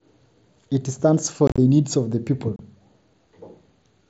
Keitasheki yieunot oo ltung'ana